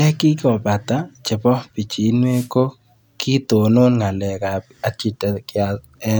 chekikopata chepo pichinwek ko kitonon ng'alek ab Architecture